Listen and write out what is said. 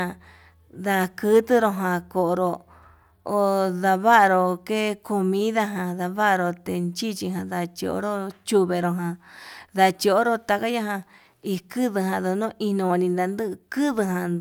ján ndakutunrujan konro ho ke'e ndavaro oke comidaján ndavaro ndechijan ndachonro, chuvenru ján ndachonro takaña ján ikuduján ono inoni nanduu kuduján